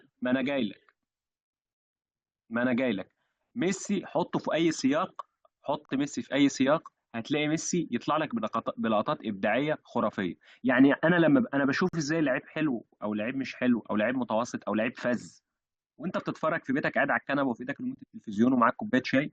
ما انا جاي ما انا جاي لك ميسي حطه في اي سياق حط ميسي في اي سياق هتلاقي ميسي يطلع لك بلقط- بلقطات ابداعيه خرافيه يعني انا لما ب... انا بشوف ازاي لعيب حلو او لعيب مش حلو او لعيب متوسط او لعيب فذ وانت بتتفرج في بيتك قاعد على الكنبه وفي ايدك ريموت التلفزيون ومعاك كوبايه شاي